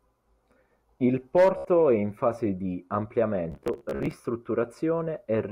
Il porto è in fase di ampliamento, ristrutturazione e